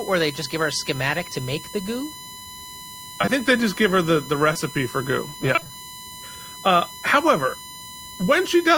or they just give her a schematic to make the goo. I think they just give her the the recipe for goo. Yeah. Okay. Uh, however, when she does